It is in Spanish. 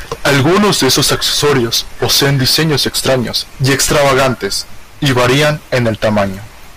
Algunos de estos accesorios poseen diseños extraños y extravagantes y varían en el tamaño.